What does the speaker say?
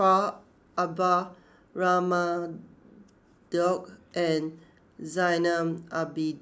Jaafar Albar Raman Daud and Zainal Abidin